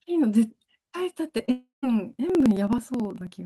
いいの、絶対だって分、塩分やばそうな気